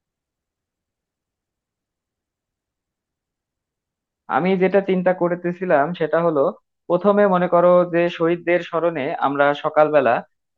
আমি যেটা চিন্তা করতেছিলাম সেটা হলো প্রথমে মনে করো যে শহীদদের স্মরণে আমরা সকালবেলা